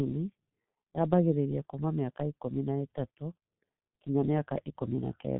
nini yabagĩrĩria kuuma mĩaka ikũmi na ithatũ nginya mĩaka ikũmi na kenda.